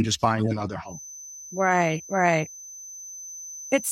just buying another home. Right, right. It's